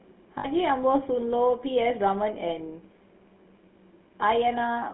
Haji Ambo Sooloh P S Raman and